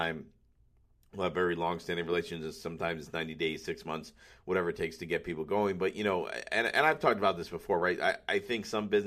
time We'll have very long-standing relationships. Sometimes it's ninety days, six months, whatever it takes to get people going. But you know, and and I've talked about this before, right? I, I think some